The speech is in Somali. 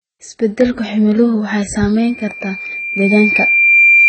Isbeddelka cimiladu waxay saameyn kartaa deegaanka.